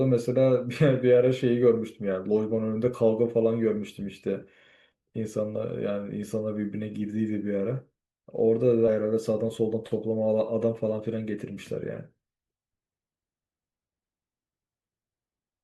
mesela bir, bir ara şeyi görmüştüm yani. Lojmanın önünde kavga falan görmüştüm işte. İnsanlar yani insanlar birbirine girdiydi bir ara. Orada da herhalde sağdan soldan toplama ala- adam falan filan getirmişler yani.